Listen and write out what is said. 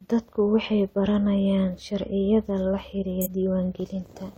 Dadku waxay baranayaan sharciyada la xiriira diiwaangelinta.